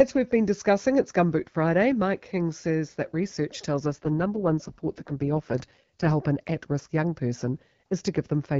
As we've been discussing, it's Gumboot Friday. Mike King says that research tells us the number one support that can be offered to help an at risk young person is to give them face